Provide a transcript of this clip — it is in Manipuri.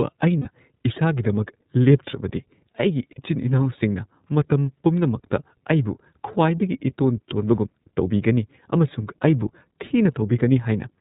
ꯑꯩꯅ ꯏꯁꯥꯒꯤꯗꯃꯛ ꯂꯦꯞꯇ꯭ꯔꯕꯗꯤ, ꯑꯩꯒꯤ ꯏꯆꯤꯟ-ꯏꯅꯥꯎꯁꯤꯡꯅ ꯃꯇꯝ ꯄꯨꯝꯅꯃꯛꯇ ꯑꯩꯕꯨ ꯈ꯭ꯋꯥꯏꯗꯒꯤ ꯏꯇꯣꯟ-ꯇꯣꯟꯕꯒꯨꯝ ꯇꯧꯕꯤꯒꯅꯤ ꯑꯃꯁꯨꯡ ꯑꯩꯕꯨ ꯊꯤꯅ ꯇꯧꯕꯤꯒꯅꯤ ꯍꯥꯏꯅ